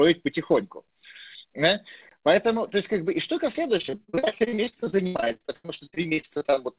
строить потихоньку. Да? Поэтому, то есть как бы, и что в следующем. Вы так три месяца занимаетесь, потому что три месяца там вот